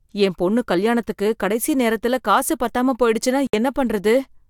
என் பொண்ணு கல்யாணத்துக்கு கடைசி நேரத்தில் காசு பத்தாம போயிடுச்சுன்னா என்ன பண்றது?